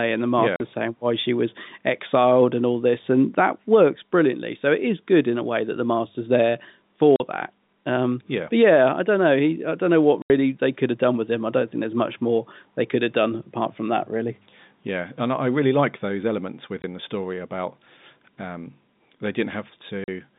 they? And the Master yeah. saying why she was exiled and all this, and that works brilliantly. So it is good in a way that the Master's there for that. Um, yeah. But yeah, I don't know. He, I don't know what really they could have done with him. I don't think there's much more they could have done apart from that, really. Yeah, and I really like those elements within the story about um, they didn't have to,